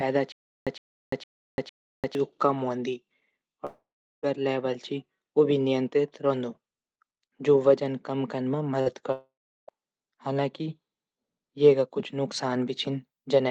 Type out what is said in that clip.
फैदा च उ कम ह्वे जांदी। सुगर लेवल च उ भी नियंत्रित रैंदू। जू वजन कम कनू मा मदद हालांकि एक कुछ नुकसान भी छिन